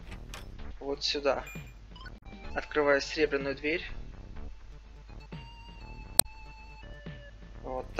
вот сюда. Открываю серебряную дверь.